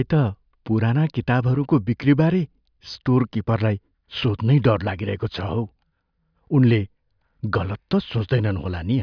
त पुराना किताबहरूको बिक्रीबारे स्टोर किपरलाई सोध्नै डर लागिरहेको छ हौ। उनले गलत त सोच्दैनन् होला नि,